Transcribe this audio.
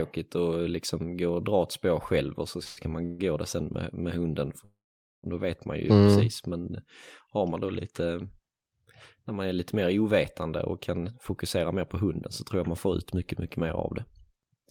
att liksom gå och dra ett spår själv och så ska man gå det sen med, med hunden för då vet man ju mm. precis. Men har man då lite, när man är lite mer ovetande och kan fokusera mer på hunden så tror jag man får ut mycket, mycket mer av det.